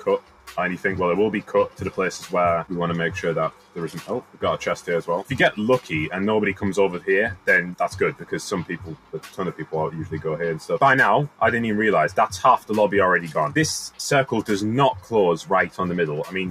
cut anything. Well, there will be cut to the places where we want to make sure that there isn't. Oh, we've got a chest here as well. If you get lucky and nobody comes over here, then that's good because some people, a ton of people usually go here and stuff. By now, I didn't even realize that's half the lobby already gone. This circle does not close right on the middle. I mean,